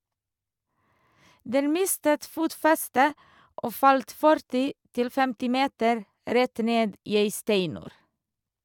- Den mistet fotfestet og falt 40 -50 meter rett ned i ei steinur.